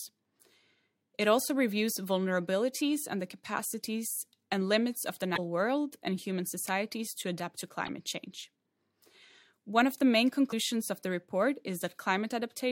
It also reviews vulnerabilities and the capacities and limits of the natural world and human societies to adapt to climate change. One of the main conclusions of the report is that climate adaptation